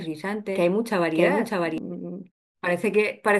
guisantes, que hay mucha variedad. Mm, Parece que, parece